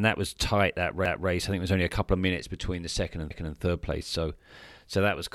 that was tight, that race. I think it was only a couple of minutes between the second and third place. So, so that was